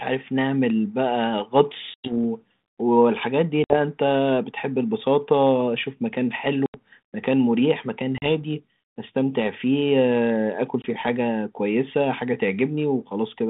عارف نعمل بقى غطس و... والحاجات دي لا انت بتحب البساطة شوف مكان حلو مكان مريح مكان هادي استمتع فيه آه، اكل فيه حاجة كويسة حاجة تعجبني وخلاص كده